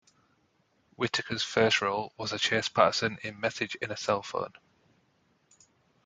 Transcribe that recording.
Whitaker's first role was a Chase Patterson in "Message in a Cell Phone".